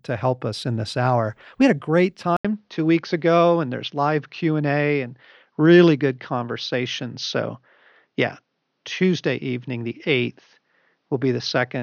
to help us in this hour. We had a great time two weeks ago, and there's live Q&A and really good conversations. So yeah, Tuesday evening, the 8th, will be the second